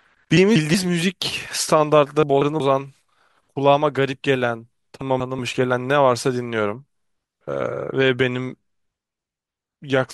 Bildiğimiz müzik standartlarını bozan, kulağıma garip gelen, tanınmamış gelen ne varsa dinliyorum. Ee, ve benim yaklaşık